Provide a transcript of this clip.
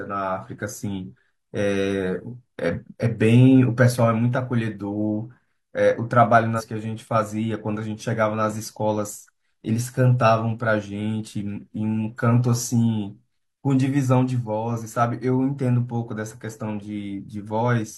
na África, assim. É, é, é bem, o pessoal é muito acolhedor. É, o trabalho nas que a gente fazia, quando a gente chegava nas escolas, eles cantavam pra gente em em um canto assim, com divisão de vozes, sabe? Eu entendo um pouco dessa questão de, de voz.